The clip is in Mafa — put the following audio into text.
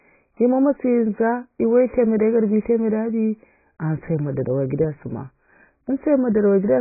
nyi mama sti ai nza eh wai'slèmbad èh gèd ba èh zlèmbad'bi antsai mada'dau'gèd sama, antsai mada'dau'gèd